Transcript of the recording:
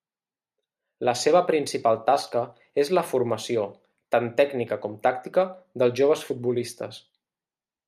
La seva principal tasca és la formació, tant tècnica com tàctica, dels joves futbolistes.